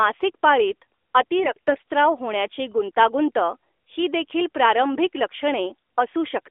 मासिक पाळीत अति रक्तस्त्राव होण्याची गुंतागुंत ही देखील प्रारंभिक लक्षणे असू शकतात.